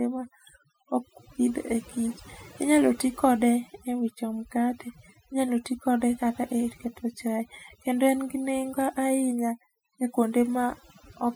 ma ok pidh e kich. Inyalo tii kode ewicho mkate, inyalo tii kode e yor keto chai, kendo en gi nengo ahinya kuonde ma ok